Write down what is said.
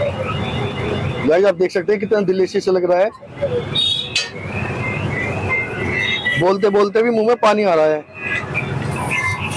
guys आप देख सकते हैं कितना दिलेसी से लग रहा है बोलते बोलते भी मुंह में पानी आ रहा है